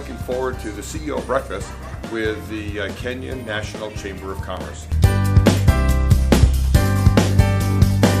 looking forward to the CEO breakfast with the uh, Kenyan National Chamber of Commerce.